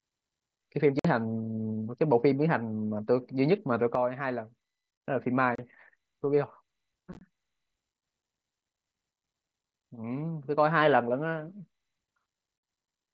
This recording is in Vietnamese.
cái phim Trấn Thành cái bộ phim Trấn Thành mà tôi duy nhất mà tôi coi hai lần đó là phim Mai tôi biết ừ, tôi coi hai lần lận á